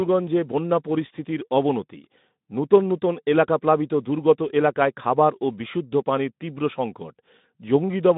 কমলগঞ্জে বন্যা পরিস্থিতি অবনতি। নতুন নতুন এলাকা প্লাবিত দুর্গত এলাকায় খাবার ও বিশুদ্ধ পানির তীব্র সঙ্কট। জঙ্গি